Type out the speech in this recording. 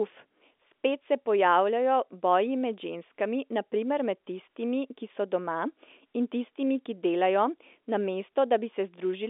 Uf, spet se pojavljajo boji med ženskami, na primer med tistimi, ki so doma, in tistimi, ki delajo, namesto da bi se združile